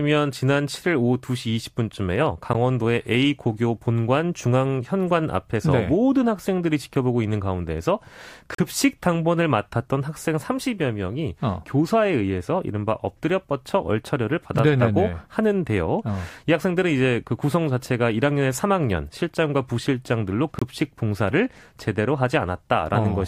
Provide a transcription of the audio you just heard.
따르면 지난 7일 오후 2시 20분쯤에요. 강원도의 A 고교 본관 중앙 현관 앞에서 네. 모든 학생들이 지켜보고 있는 가운데에서 급식 당번을 맡았던 학생 30여 명이 어. 교사에 의해서 이른바 엎드려 뻗쳐 얼차려를 받았다고 네네네. 하는데요. 어. 이 학생들은 이제 그 구성 자체가 1학년에 3학년 실장과 부실장들로 급식 봉사를 제대로 하지 않았다라는 어. 것이